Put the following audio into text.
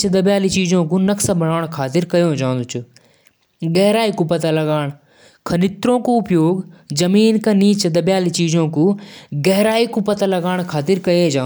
सुखादु। माणस क समय बचण म मदद करदु।